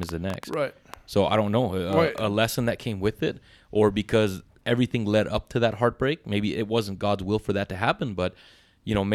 as the next. Right. So I don't know a, uh, right. a lesson that came with it, or because everything led up to that heartbreak. Maybe it wasn't God's will for that to happen, but you know